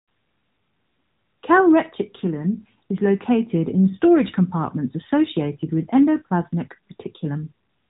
Calreticulin is located in storage compartments associated with the endoplasmic reticulum.